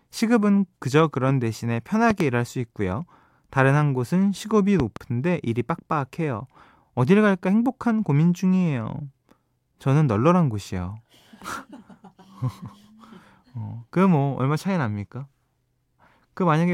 시급은 그저 그런 대신에 편하게 일할 수 있고요. 다른 한 곳은 시급이 높은데 일이 빡빡해요. 어딜 갈까 행복한 고민 중이에요. 저는 널널한 곳이요. 어, 그뭐 얼마 차이 납니까? 그 만약에